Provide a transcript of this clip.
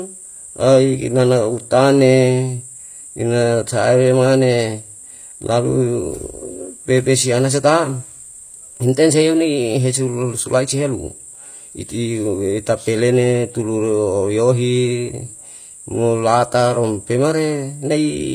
inena utane, inana isae mane lalu pepesiana sita inten seuni surai suhelu itu tapelene, ituru yohi morata rompemare, neili